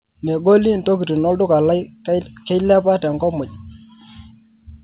megoli ntokitin olduka lai keilepa tenkop muuj